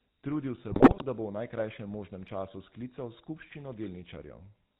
Trudil se bo, da bo v najkrajšem možnem času sklical skupščino delničarjev.